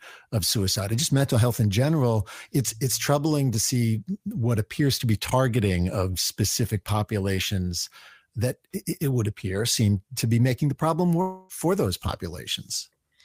of suicide and just mental health in general it's it's troubling to see what appears to be targeting of specific populations that it would appear seem to be making the problem for those populations